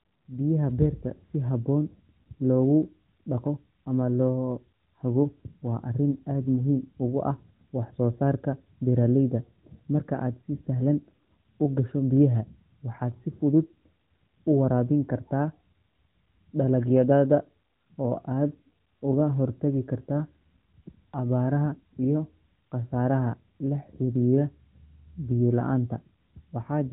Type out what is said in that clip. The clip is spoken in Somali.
biyaha beerta si habboon loogu dabaqo ama loo hago waa arrin aad muhiim ugu ah wax-soosaarka beeraleyda. Marka aad si sahlan u gasho biyaha, waxaad si fudud u waraabin kartaa dalagyadaada oo aad uga hortagi kartaa abaaraha iyo khasaaraha la xiriira biyo la’aanta. Waxaa